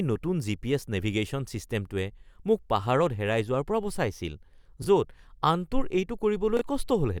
নতুন GPS navigation ছিষ্টেমটোৱে মোক পাহাৰত হেৰাই যোৱাৰ পৰা বচাইছিল য'ত আনটোৰ এইটো কৰিবলৈ কষ্ট